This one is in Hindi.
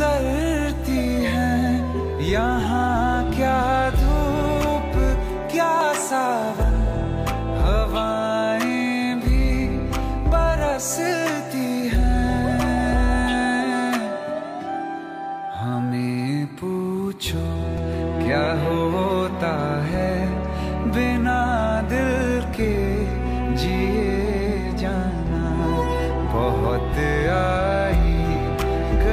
गुजरती हैं यहाँ क्या धूप क्या सावन हवाएं भी बरसती हैं हमें पूछो क्या हो बिना दिल के जिए जाना बहुत आई